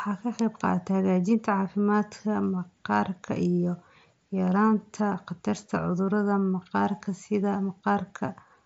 Waxay ka qaybqaadataa hagaajinta caafimaadka maqaarka iyo yaraynta khatarta cudurrada maqaarka sida maqaarka